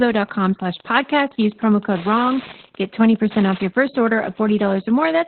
nextevo.com slash podcast. Use promo code WRONG. Get 20% off your first order of $40 or more. That's